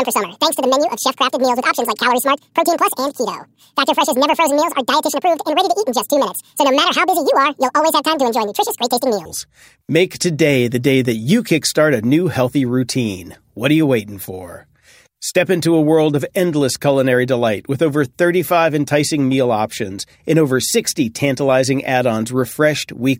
for summer, thanks to the menu of chef crafted meals with options like Calorie Smart, Protein Plus, and Keto. Factor Fresh's never frozen meals are dietitian approved and ready to eat in just two minutes. So no matter how busy you are, you'll always have time to enjoy nutritious, great tasting meals. Make today the day that you kickstart a new healthy routine. What are you waiting for? Step into a world of endless culinary delight with over 35 enticing meal options and over 60 tantalizing add ons refreshed